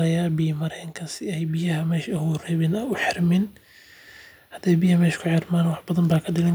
biya marenka si ay biyaha mrsha ogu reebin oo u xirmiin hadii biyaha mesha kuxirman wax badan baa kadhalan